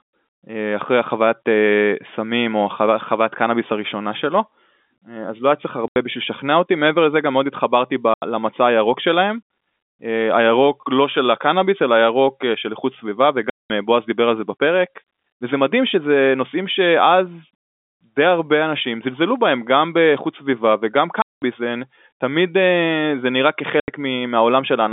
אה, אחרי החוות אה, סמים או חוות קנאביס הראשונה שלו, אה, אז לא היה צריך הרבה בשביל לשכנע אותי, מעבר לזה גם מאוד התחברתי למצע הירוק שלהם. הירוק לא של הקנאביס אלא הירוק של איכות סביבה וגם בועז דיבר על זה בפרק. וזה מדהים שזה נושאים שאז די הרבה אנשים זלזלו בהם גם באיכות סביבה וגם קנאביס זה תמיד אה, זה נראה כחלק מהעולם של